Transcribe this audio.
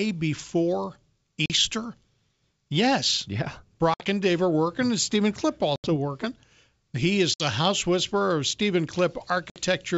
before Easter? Yes. Yeah. Brock and Dave are working, and Stephen Clipp also working. He is the house whisperer of StephenClippArchitecture.com.